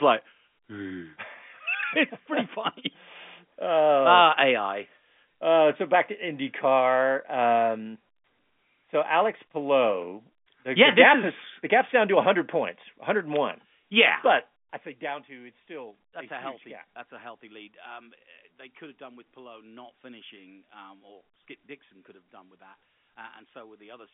like, mm. it's pretty funny. Oh. Uh, AI. Uh, so back to IndyCar. Um, so Alex Palou. The, yeah, the this is... is, the gap's down to 100 points, 101. Yeah, but I say down to it's still that's a, a healthy gap. that's a healthy lead. Um, they could have done with Palou not finishing, um, or Skip Dixon could have done with that, uh, and so were the others